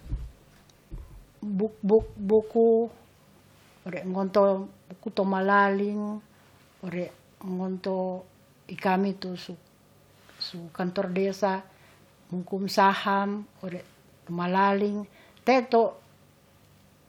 buk buk buku re ngonto mokoto malaling ore ngonto i kami su kantor desa, hungkum saham ore malaling. Teto